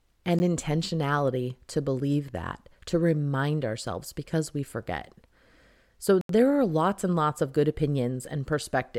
and intentionality to believe that, to remind ourselves because we forget. So, there are lots and lots of good opinions and perspectives